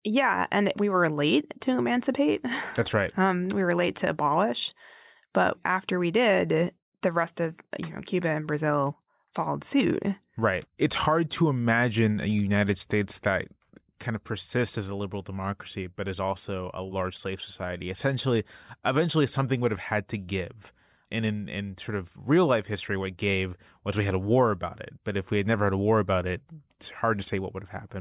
Yeah, and we were late to emancipate. That's right. Um, we were late to abolish, but after we did, the rest of you know Cuba and Brazil followed suit. Right. It's hard to imagine a United States that kind of persists as a liberal democracy, but is also a large slave society. Essentially, eventually something would have had to give and in, in sort of real life history, what gave was we had a war about it. But if we had never had a war about it, it's hard to say what would have happened.